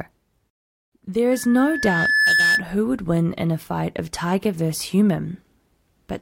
There is no doubt about who would win in a fight of tiger versus human, but